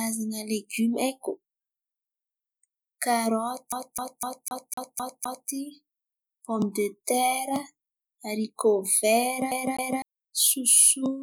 Karazan̈a legioma haiko: karôty, pomadetera, harikô vera, sosoty,